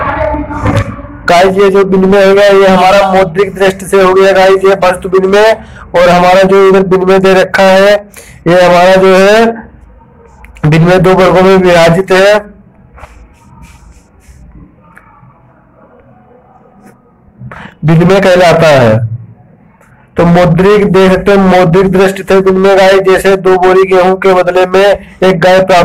guys ये जो विनिमय हो गया ये हमारा मौद्रिक दृष्टि से हो गया गाइज ये वस्तु विनिमय और हमारा जो इधर विनिमय दे रखा है ये हमारा जो है विनिमय दो वर्गों में विभाजित है विनिमय कहलाता है तो मौद्रिक देख सकते हो मौद्रिक दृष्टि से विनिमय गाय जैसे दो बोरी गेहूं के बदले में एक गाय प्राप्त